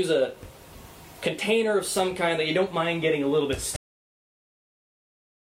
use a container of some kind that you don't mind getting a little bit sticky.